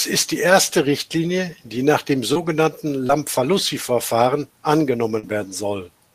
ist die erste Richtlinie, die nach dem so genannten Lamfalussy-Verfahren angenommen werden soll.